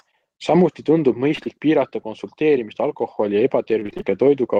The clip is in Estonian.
Samuti tundub mõistlik piirata konsulteerimist alkoholi- ja ebatervislike